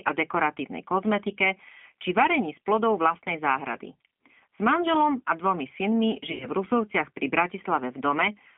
a dekoratívnej kozmetike či varení z plodov vlastnej záhrady. S manželom a dvomi synmi žije v Rusovciach pri Bratislave v dome,